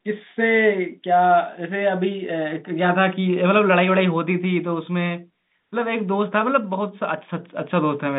किससे क्या जैसे अभी अ, क्या था कि मतलब लड़ाई वड़ाई होती थी तो उसमें मतलब एक दोस्त था मतलब बहुत सा- अच्छा अच्छा दोस्त है